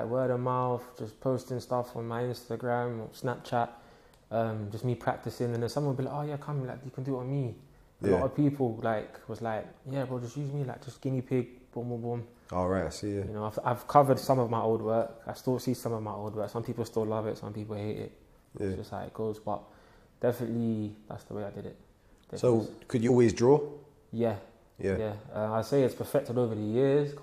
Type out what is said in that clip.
word of mouth, just posting stuff on my Instagram, Snapchat, um, just me practicing, and then someone would be like, "Oh yeah, come, like you can do it on me." a yeah. lot of people like was like, yeah, bro, just use me, like just guinea pig, boom, boom, boom. All right, I see. You. you know, I've, I've covered some of my old work. I still see some of my old work. Some people still love it. Some people hate it. Yeah. It's just how it goes. But definitely, that's the way I did it. Definitely. So, could you always draw? Yeah. Yeah. Yeah. Uh, I say it's perfected over the years